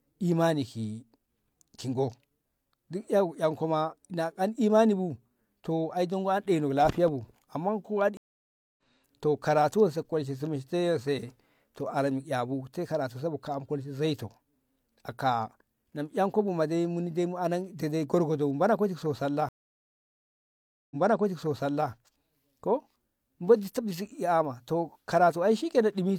imani ki ngo duk- an- akoma an an imani bu to dongo a ɗeno lafiyabu amma ko'ad to karatu we se shi kolshe we se'e to ara me'abu te karatu se kabu kolto zei to aka na mu anko bu ma dai mu anan kor kodo nbana ko ji so sallah ko? ama to karatu ai shinan ɗimito